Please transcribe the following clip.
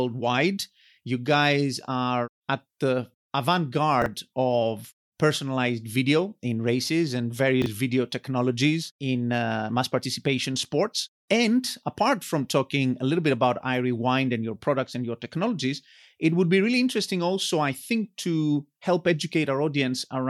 worldwide. You guys are at the avant-garde of personalized video in races and various video technologies in uh, mass participation sports. And apart from talking a little bit about iRewind and your products and your technologies, it would be really interesting also, I think, to help educate our audience